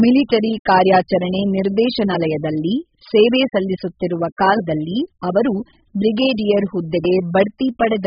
Military ಕಾರ್ಯಾಚರಣೆ ನಿರ್ದೇಶನಾಲಯದಲ್ಲಿ ಸೇವೆ ಸಲ್ಲಿಸುತ್ತಿರುವ ಕಾಲದಲ್ಲಿ ಅವರು ಬ್ರಿಗೇಡಿಯರ್ ಹುದ್ದೆಗೆ ಬಡ್ತಿ ಪಡೆದರು.